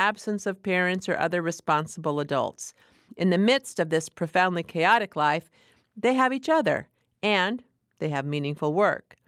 absence of parents or other responsible adults. In the midst of this profoundly chaotic life, they have each other and they have meaningful work.